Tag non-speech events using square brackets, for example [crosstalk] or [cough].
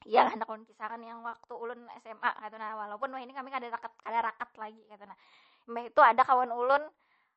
[noise] yang handak ulun kisah akan yang waktu ulun sma kaytu nah. Walaupun wahini kami kada deket, kada rakat lagi kaytu nah. Mbah itu ada kawan ulun,